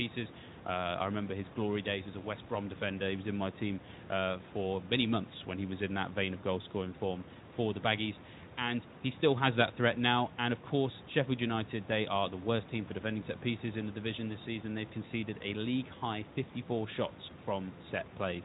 pieces. Uh, I remember his glory days as a West Brom defender. He was in my team uh, for many months when he was in that vein of goal scoring form for the Baggies. And he still has that threat now. And of course, Sheffield United, they are the worst team for defending set pieces in the division this season. They've conceded a league high 54 shots from set plays.